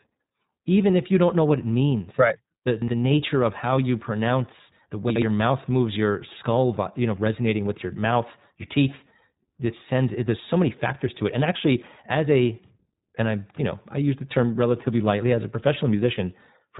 even if you don't know what it means. Right the the nature of how you pronounce, the way your mouth moves, your skull, you know, resonating with your mouth, your teeth. This sends. There's so many factors to it. And actually, as a and I, you know, I use the term relatively lightly as a professional musician for